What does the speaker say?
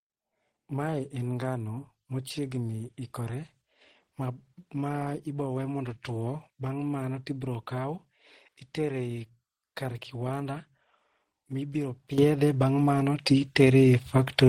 Mae en ngano machiegni ikore ma ma ibo we mondo otwo .Bang' mano tibro kawu itere kar kiwanda mibro piedhe, bang' mano tibro tere e factory